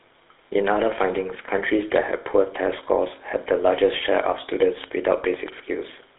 in other findings countries that had poor test scores had the largest share of students without basic skills